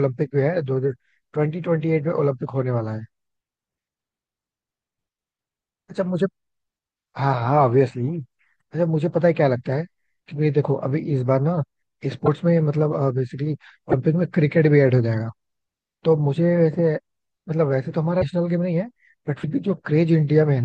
Olympic में है जो ट्वेंटी ट्वेंटी एट में ओलंपिक होने वाला है अच्छा मुझे हाँ हाँ ऑब्वियसली अच्छा मुझे पता है क्या लगता है कि भाई देखो अभी इस बार ना स्पोर्ट्स में मतलब बेसिकली ओलंपिक में क्रिकेट भी ऐड हो जाएगा तो मुझे वैसे मतलब वैसे तो हमारा नेशनल गेम नहीं है बट फिर भी जो क्रेज इंडिया में है